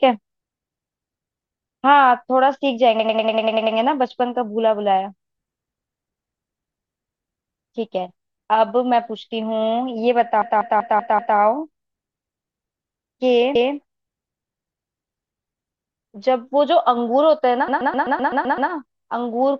है हाँ थोड़ा सीख जाएंगे ना बचपन का भूला भुलाया ठीक है अब मैं पूछती हूँ ये बताओ कि जब वो जो अंगूर होता है ना अंगूर